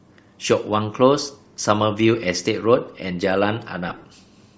Siok Wan Close Sommerville Estate Road and Jalan Arnap